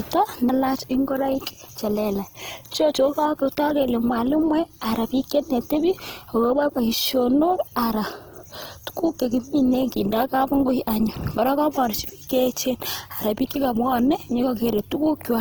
chito chekaila ingoroik chelelach kotog kele mwalimuek ara bik cheinete bik agobo boishonok tuguk chekimine kindo imbar angun kokobor bik cheyechen chekabuonen nyokokere tuguk check